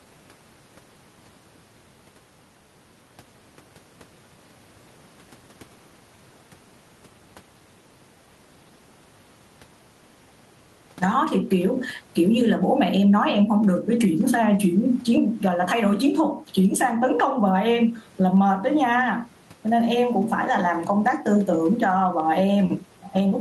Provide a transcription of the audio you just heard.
đó thì kiểu kiểu như là bố mẹ em nói em không được cái chuyển sang chuyển chiến gọi là thay đổi chiến thuật chuyển sang tấn công vợ em là mệt đó nha cho nên em cũng phải là làm công tác tư tưởng cho vợ em em lúc